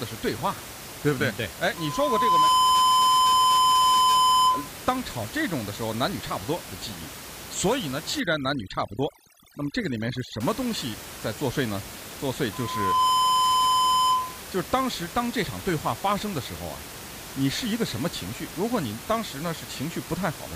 的是对话。对不对？对，哎，你说过这个没有？我我记得你说过，我记得我没说。呃，当炒这种的时候，男女差不多的记忆。所以呢，既然男女差不多，那么这个里面是什么东西在作祟呢？作祟就是情绪，就是当时当这场对话发生的时候啊，你是一个什么情绪？如果你当时呢是情绪不太好的